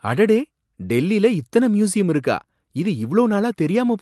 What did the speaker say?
அடடே! டெல்லில இத்தன மியூசியம் இருக்கா, இது இவ்ளோ நாளா தெரியாம